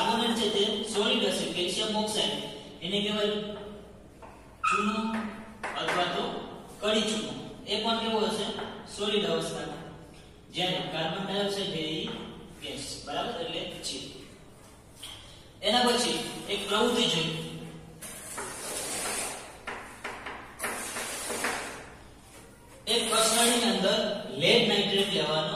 carbonate છે તે solid હશે કેલ્શિયમ ઓક્સાઇડ એને કહેવાય ચૂનો અથવા તો કડી ચૂનો એ પણ કેવો હશે સોલિડ અવસ્થામાં જેમાં કાર્બન ડાયોક્સાઇડ છે એ ગેસ બરાબર એટલે છે એના પછી એક પ્રવૃત્તિ જોઈ એક કસનળીની અંદર લેડ નાઇટ્રેટ લેવાનો